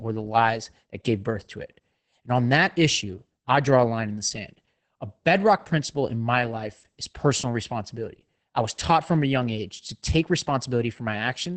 or the lies that gave birth to it. And on that issue, I draw a line in the sand. A bedrock principle in my life is personal responsibility. I was taught from a young age to take responsibility for my actions.